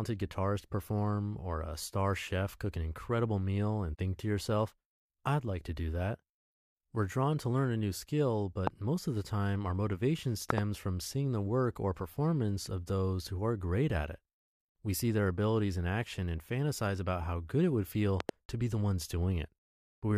guitarist perform or a star chef cook an incredible meal and think to yourself, I'd like to do that? We're drawn to learn a new skill, but most of the time our motivation stems from seeing the work or performance of those who are great at it. We see their abilities in action and fantasize about how good it would feel to be the ones doing it. But we